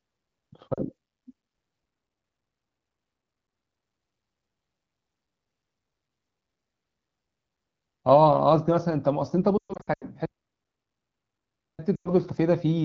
اه انا قصدي مثلا انت اصل انت بص اقول لك حاجه حته برضو الكافيه ده فيه